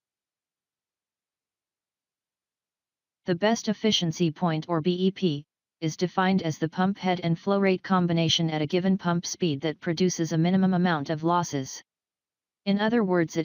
The best efficiency point or BEP, is defined as the pump head and flow rate combination at a given pump speed that produces a minimum amount of losses. In other words it